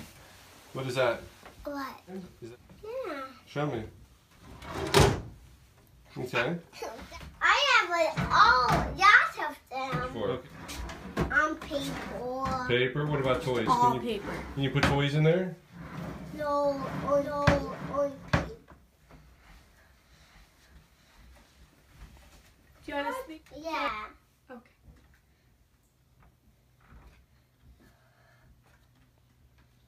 What is that? What? Is that... Yeah. Show me. Okay. I have an all oh, lots of them. Four. Okay. Um, paper. Paper? What about toys? All can you, paper. Can you put toys in there? No, Do you want to Yeah. Okay.